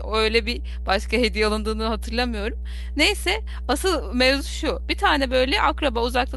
öyle bir başka hediye alındığını hatırlamıyorum. Neyse asıl mevzu şu. Bir tane böyle akraba uzaktan